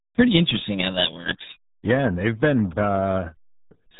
pretty interesting how that works. Yeah, and they've been uh